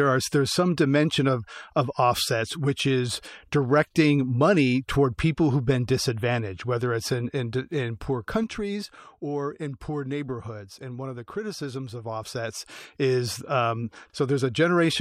are there's some dimension of of offsets which is directing money toward people who've been disadvantaged, whether it's in in, in poor countries or in poor neighborhoods. And one of the criticisms of offsets is um, so there's a generation